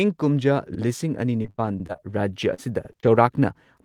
ꯏꯪ ꯀꯨꯝꯖꯥ ꯂꯤꯁꯤꯡ ꯑꯅꯤ ꯅꯤꯄꯥꯟꯗ ꯔꯥꯖ꯭ꯌ ꯑꯁꯤꯗ ꯆꯥꯎꯔꯥꯛꯅ